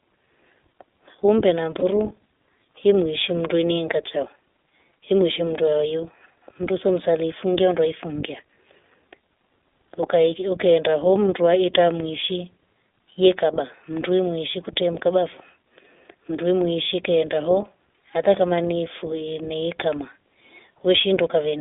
Umbe na mburu imuheshimu ndoini ngachao imuheshimu ndo wawayu ndu somsalifu ngeiwa ndo ifungia ukaenda hom. utaita mwsihi ye kaba mwishi ndo mwishi ikaenda ho hata ni kama ni fuiyeni kama weshinduka cvene